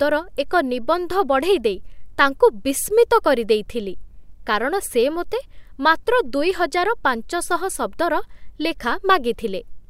ଏକ ନିବନ୍ଧ ବଢ଼େଇଦେଇ ତାଙ୍କୁ ବିସ୍ମିତ କରିଦେଇଥିଲି, କାରଣ ସେ ମୋତେ ମାତ୍ର ଦୁଇହଜାର ପାଞ୍ଚଶହ ଶବ୍ଦର ଲେଖା ମାଗିଥିଲେ।